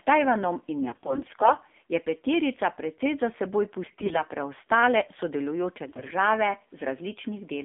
Tajvanom in Japonsko je peterica precej za seboj pustila preostale sodelujoče države z različnih